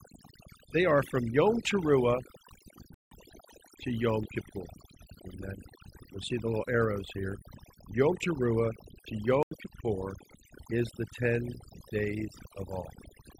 They are from Yom Teruah to Yom Kippur. Amen. You'll see the little arrows here. Yom Teruah to Yom Kippur is the 10 days of awe.